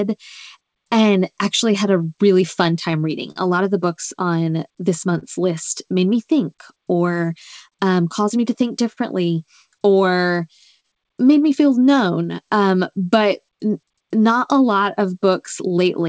and actually had a really fun time reading. A lot of the books on this month's list made me think or um, caused me to think differently or made me feel known. Um, but not a lot of books lately